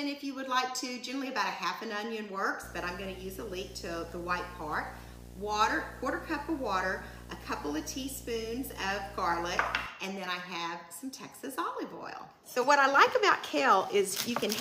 if you would like to. Generally about a half an onion works, but I'm gonna use a leek to the white part water, quarter cup of water, a couple of teaspoons of garlic, and then I have some Texas olive oil. So what I like about kale is you can